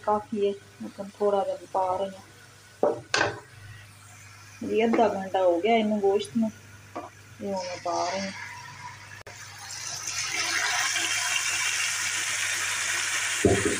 काफ़ी है लेकिन थोड़ा जहा पा रही हूँ ये अद्धा घंटा हो गया इन गोश्त में ये हम पा रही हूँ